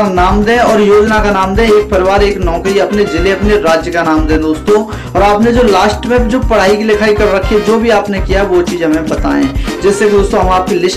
पर नाम दें और योजना का नाम दें एक परिवार एक नौकरी अपने जिले अपने राज्य का नाम दें दोस्तों और आपने जो लास्ट में जो पढ़ाई की लिखाई कर रखी है जो भी आपने किया वो चीज़ हमें बताएं जैसे कि दोस्तों हम आपकी लिस्ट